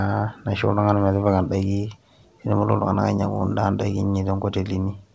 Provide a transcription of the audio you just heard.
naisho iltungank metipika daiki, nepuonu iltungank ainyiang'u idaiki enye too nkotelini.